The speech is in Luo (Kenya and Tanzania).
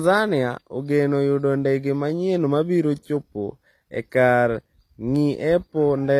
Tanzania ogeno yudo ndege manyien mabiro chopo e kar ng'iepo